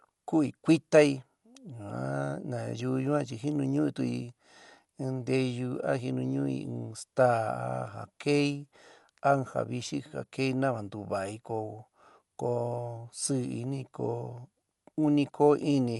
ku'uí, kuítai yuan nayú yuan chi jinuñu'utuí in nteyu, a jinuñuí in staá a ja kei a in vɨxɨ ja kei nava ntuvaí ko ko sɨɨ inií. koó uni koó inií